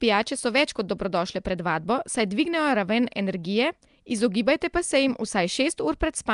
pijače so več kot dobrodošle pred vadbo, saj dvignejo raven energije, izogibajte pa se jim vsaj šest ur pred